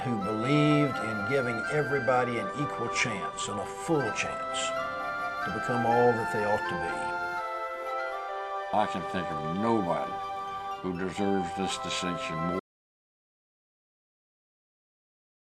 who believed in giving everybody an equal chance and a full chance to become all that they ought to be. I can think of nobody who deserves this distinction more.